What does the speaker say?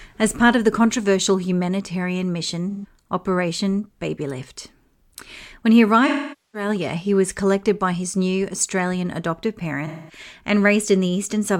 as part of the controversial humanitarian mission Operation Babylift. When he arrived Australia, he was collected by his new Australian adoptive parents and raised in the eastern